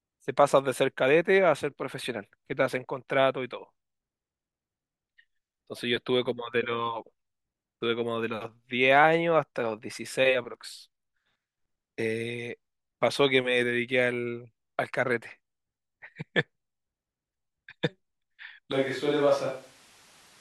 te pasas de ser cadete a ser profesional, que te hacen contrato y todo. Entonces yo estuve como de los, estuve como de los 10 años hasta los 16 aprox. Eh, pasó que me dediqué al, al carrete. Lo que suele pasar